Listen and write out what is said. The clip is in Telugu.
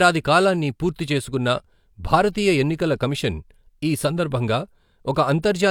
ఏడాది కాలాన్ని పూర్తి చేసుకున్న భారతీయ ఎన్నికల కమిషన్, ఈ సందర్భంగా ఒక అంతర్జాతీయ